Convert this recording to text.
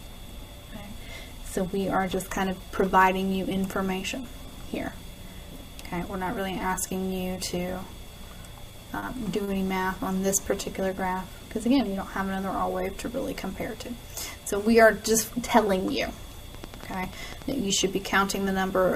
Okay. So we are just kind of providing you information here. Okay, we're not really asking you to um, do any math on this particular graph because again, you don't have another R wave to really compare to. So we are just telling you okay? You should be counting the number